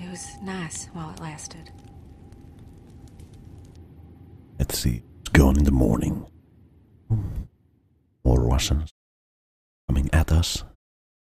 It was nice while it lasted. Let's see. It's gone in the morning. More Russians coming at us.